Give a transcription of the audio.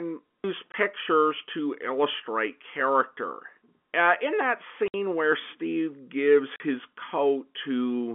can use pictures to illustrate character. Uh, in that scene where Steve gives his coat to